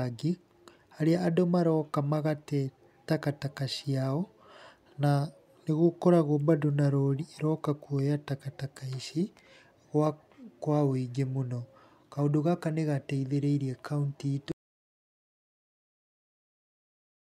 harĩa andũ maroka magate takataka ciao, na nĩ gũkoragwo bado na rori iroka kuoya takataka ici kwa wũingĩ mũno. Kaũndũ gaka nĩ gateithĩrĩirie kaũntĩ itũ